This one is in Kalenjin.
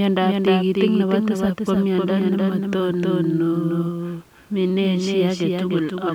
Miondoop tigitik nepoo tisaap ko miondoo nemotonimee chii agee tugul